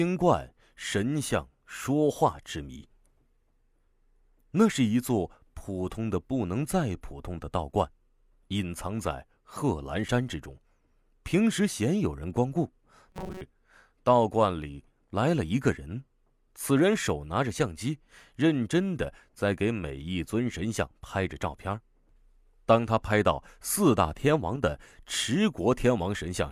清观神像说话之谜。那是一座普通的不能再普通的道观，隐藏在贺兰山之中，平时鲜有人光顾。某日，道观里来了一个人，此人手拿着相机，认真的在给每一尊神像拍着照片。当他拍到四大天王的持国天王神像